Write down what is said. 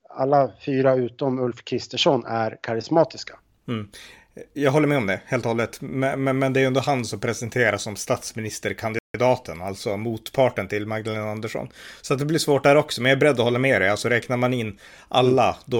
alla fyra utom Ulf Kristersson är karismatiska. Mm. Jag håller med om det helt och hållet, men, men, men det är ju ändå han som presenteras som statsministerkandidaten, alltså motparten till Magdalena Andersson. Så det blir svårt där också, men jag är beredd att hålla med dig. Alltså räknar man in alla, mm. då